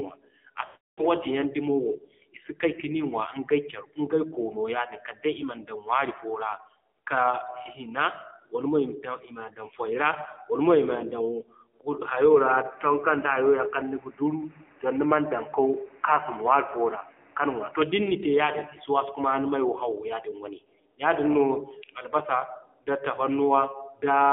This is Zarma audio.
ŋwa. A wadin yaŋ dumo wo i si kay kani ŋwa ngey care ngey koono yaadin kala day i man dan ŋwaari fo ra ka hina wala mo ima dan fway ra wala mo ima dan tonko nda hayo kaŋ niga duru dan niman dan ka kaasum ŋwaari fo ra kana ŋwa. To din na te yaadin i si waasu ka maa ni mayo hawo yaadin wane. Yaadin no Albasa da Tafarnuwa da